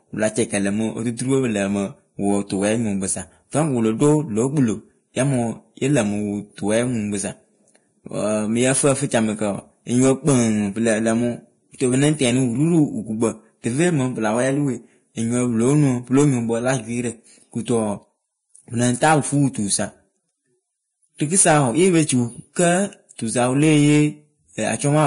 wɨ la cɛkɛlɛ mɨ otuturu pwe pɨ lǝǝmɨ wɨ tuwɛnyuŋkpɨ sa dɔŋkǝ wɨlo ɖo lǒ kpɨlo yamɨ yǝ lǝmɨ wɨ tuwɛnyuŋkpɨ sa wǝǝǝ mɨŋ yǝ fɨ ǝfɨcamɨkǝ wɔɔ enyipǝ kpǝŋ pɨ lǝǝ lǝmɨwʊ kɨto pɨŋ nɨŋ tɛnɩ pɨ ru rɨ wɨkukpǝ deve mɨŋ pɨ la wɛɛlɩ we enyipǝ pɨ lóo nuŋ pɨlo nyuŋkpǝ la jwɩɩrǝ wɔɔ pɨ lɨŋ taa pɨ fuu wɨ tusa rɨkɨsa wɔɔ yepe ci kǝ tusa wɨ lée yee acʊma